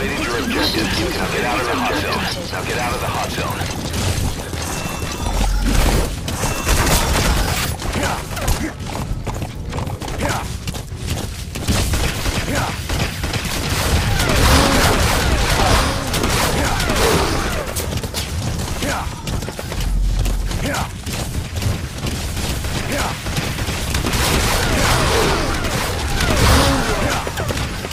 Mission you completed your objective. Now get out of the hot zone.